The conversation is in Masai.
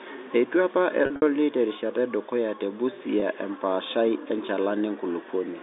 Eitu apa edoli terishata edukuya te Busia empaashai enchalan enkulupuoni.